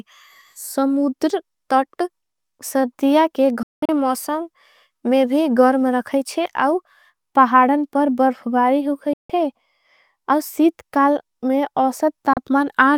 समुद्र। तट सर्दिया के गहने मौसम में भी गर्म रखा है और। पहाडन पर बर्फबारी होगा है और सीत काल में असथ। तामपान